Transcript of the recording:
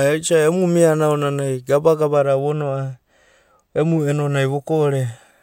gabagaba da voko’ore a’anana emu eno nai voko’ore